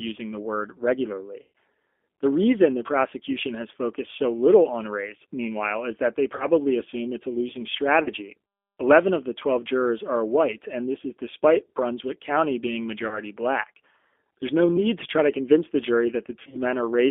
using the word regularly. The reason the prosecution has focused so little on race, meanwhile, is that they probably assume it's a losing strategy. 11 of the 12 jurors are white, and this is despite Brunswick County being majority black. There's no need to try to convince the jury that the two men are